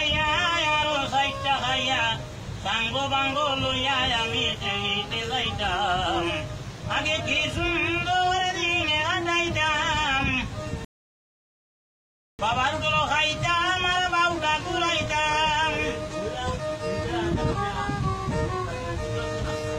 আয়া আর সাইটটা খাইয়া সাঙ্গ বাঙ্গ লইয়া আমি ট্রেনিতে যাইতাম আগে কি সুন্দর দিনে কাটাইতাম বাবার গুলো খাইতাম